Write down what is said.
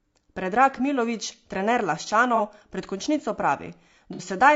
Predrag Milović, trener Laščanov, pred končnico pravi: sedaj